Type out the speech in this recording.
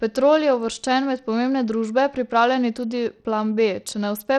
Petrol je uvrščen med pomembne družbe, pripravljen je tudi plan B, če ne uspe